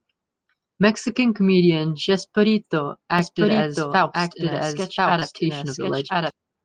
Mexican comedian Chespirito acted as Faust in a sketch adaptation of the legend.